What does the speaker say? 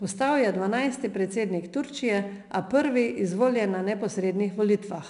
Postal je dvanajsti predsednik Turčije, a prvi, izvoljen na neposrednih volitvah.